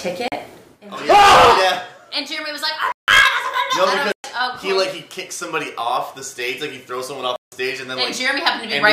ticket, Oh, yeah. and Jeremy was like, "Oh my god, no, because oh, cool. he like he kicks somebody off the stage, like he throws someone off stage, and then and like Jeremy happened to be right